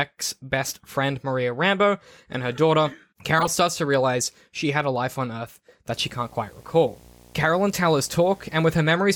ex best friend Maria Rambeau and her daughter, Carol starts to realize she had a life on Earth that she can't quite recall. Carol and Talos talk, and with her memories